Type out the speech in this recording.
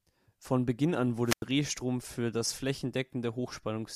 Von Beginn an wurde Drehstrom für das flächendeckende Hochspannungsnetz